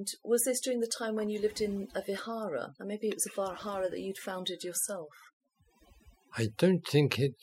was this during the time when you lived in a vihara? Or maybe it was a vihara that you'd founded yourself? I don't think it